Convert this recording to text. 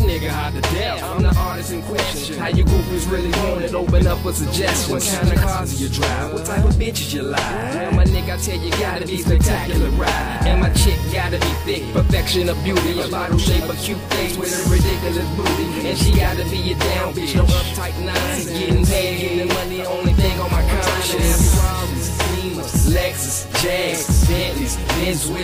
nigga hot to death. I'm the artist in question. How you goofies really want it? Open up with suggestions. What kind of cars are you drive? What type of bitches you like? Now, my nigga, I tell you, gotta be spectacular ride. And my chick, thick perfection of beauty, a bottle shape a cute face with a ridiculous booty. And she gotta be a down bitch, no uptight nines. Getting paid, getting money, only thing on my conscience. Lexus, Jags, Bentleys, Benz with